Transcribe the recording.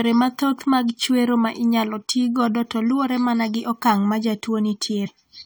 yore mathoth mag chwero ma inyalo ti godo to luwore mana gi okang' ma jatuo ni tiere.